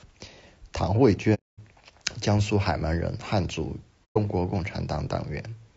唐慧娟，江苏海门人，汉族，中国共产党党员。